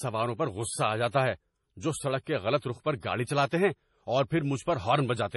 سواروں پر غصّہ آ جاتا ہے جو سڑک کے غلط رخ پر گاڑی چلاتے ہیں اور پھر مجھ پر ہارن بجاتے